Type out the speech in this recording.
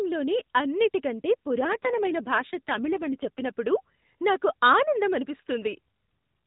అన్నిటికంటే పురాతనమైన భాష తమిళం అని చెప్పినప్పుడు నాకు ఆనందం అనిపిస్తుంది.